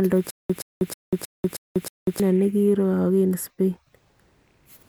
nenyinet nkirokeen Spain.